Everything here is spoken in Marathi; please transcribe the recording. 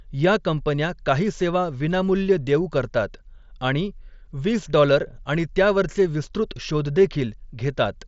या कंपन्या काही सेवा विनामूल्य देऊ करतात आणि वीस डॉलर आणि त्यावरचे विस्तृत शोध देखील घेतात.